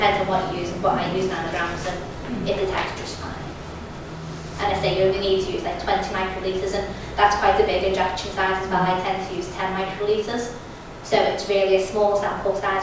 depends on what you're using, but I use nanograms and it detects just and I say you only need to use like 20 microlitres and that's quite a big injection size as well. I tend to use 10 microlitres. So it's really a small sample size